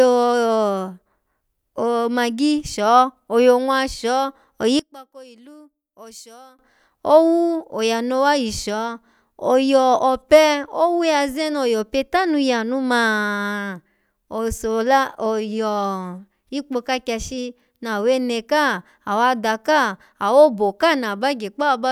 Oyo-o-maggi sho, oyonwa sho, oyi ikpako yi lu, osho owu oyano wa yi sho, oyo ope, owu ya ze no yope tanu yanu maa, osola, oyo-ikpokakyashi na wene kaha, awada kaha, awobo ka na bagye kpawa ba